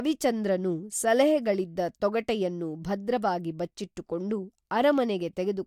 ರವಿಚಂದ್ರನು ಸಲಹೆಗಳಿದ್ದ ತೊಗಟೆಯನ್ನು ಭದ್ರವಾಗಿ ಬಚ್ಚಿಟ್ಟುಕೊಂಡು ಅರಮನೆಗೆ ತೆಗೆದು